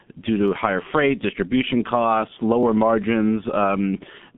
due to higher freight, distribution costs, lower margins, um,